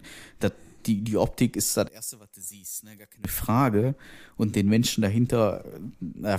das, die, die Optik ist das Erste, was du siehst, ne? gar keine Frage. Und den Menschen dahinter